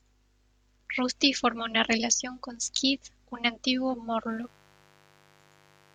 Rusty forma una relación con Skids, un antiguo Morlock.